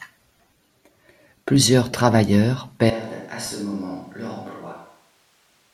Plusieurs travailleurs perdent à ce moment leur emploi.